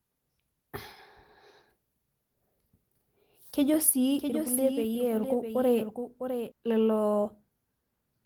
kejo sii irkulie peyie neeku ore lelo